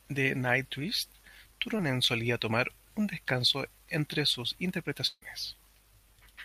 de Nightwish, Turunen solía tomar un descanso entre sus interpretaciones.